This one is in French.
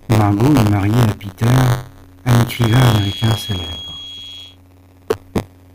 Margaux est mariée à Peter, un écrivain américain célèbre.